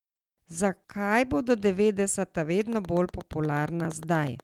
Zakaj bodo devetdeseta vedno bolj popularna zdaj?